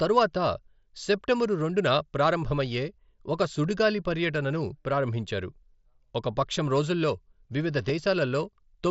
తరువాత సెప్టెంబరు రెండున ప్రారంభమయ్యే ఒక సుడిగాలి పర్యటనను ప్రారంభించారు, ఒక పక్షం రోజుల్లో వివిధ దేశాలలో